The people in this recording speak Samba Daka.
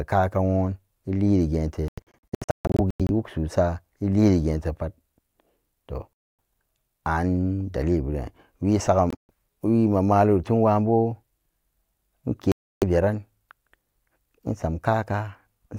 kaka won ilirere gente isaga wak susa ilirire gente pat and dalili bu deen iwesaga wi ma malori tom wanbe inke wonveran insam kaka